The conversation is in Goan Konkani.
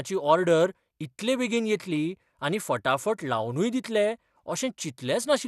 ऑर्डर इतले बेगीन येतली आनी फटाफट लावनूय दितले अशें चिंतलेंच नाशिल्लें